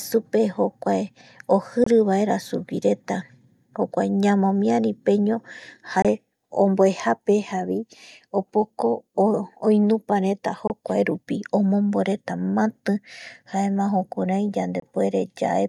supe jokua ojivaera suguireta jokua ñamomiaripeño jae omboaejape javoi opoko oinupareta jokuae rupi omomboreta mati jaema jukurai yandepuere yaepi